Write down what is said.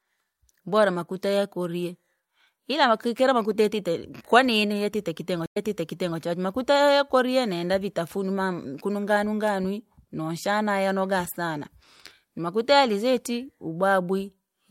bora makuta ya korie, ila wakikule wakule yatetite kwanini yatite kitengo cha makuta ya ya- korie nenda vitafunwa mamu kunu nganwinganwi noshana yanoga sana. Makuta ya alizeti ubwabwi